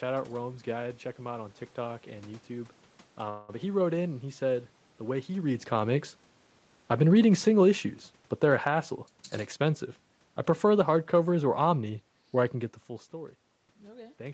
shout out Rome's guide. Check him out on TikTok and YouTube. Uh, but he wrote in and he said the way he reads comics I've been reading single issues, but they're a hassle and expensive. I prefer the hardcovers or Omni where I can get the full story. Okay. Thanks